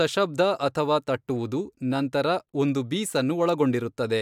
ಸಶಬ್ದ ಅಥವಾ ತಟ್ಟುವುದು, ನಂತರ ಒಂದು ಬೀಸನ್ನು ಒಳಗೊಂಡಿರುತ್ತದೆ.